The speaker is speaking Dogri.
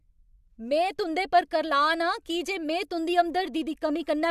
में तुं'दे पर करलाऽ ना आं की जे में तुं'दी हमदर्दी दी कमी कन्नै